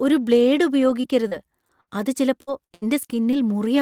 ഒരു ബ്ലേഡ് ഉപയോഗിക്കരുത്. അത് ചിലപ്പോ എന്‍റെ സ്കിന്നിൽ മുറി